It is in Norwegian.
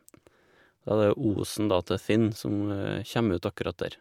Da er det osen, da, til Tinn, som kjem ut akkurat der.